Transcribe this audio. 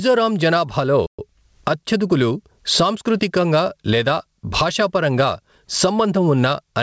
మిజోరాం జనాభాలో అత్యధికులు సాంస్కృతికంగా లేదా భాషాపరంగా సంబంధం ఉన్న